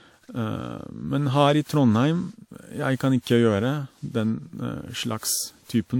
Men her i Trondheim, jeg kan ikke gjøre den slags typen